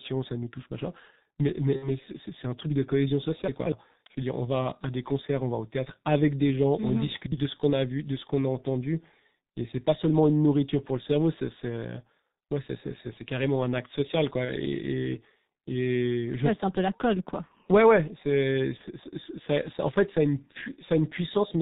question, ça nous touche machin. Mais mais, c'est un truc de cohésion sociale quoi. Je veux dire, on va à des concerts, on va au théâtre avec des gens, on mm-hmm. discute de ce qu'on a vu, de ce qu'on a entendu. Et c'est pas seulement une nourriture pour le cerveau, c'est ouais, c'est carrément un acte social, quoi. Et, et, je... ouais, c'est un peu la colle, quoi. Ouais, ouais. C'est ça, en fait, ça a une ça une puissance, mais